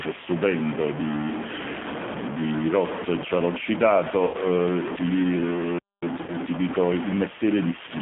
che è stupendo, di, di Roth, già l'ho citato, eh, ti, eh, ti, dico Il mestiere di